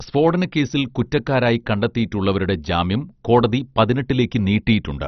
സ്ഫോടനക്കേസിൽ കുറ്റക്കാരായി കണ്ടെത്തിയിട്ടുള്ളവരുടെ ജാമ്യം കോടതി പതിനെട്ടിലേക്ക് നീട്ടിയിട്ടുണ്ട്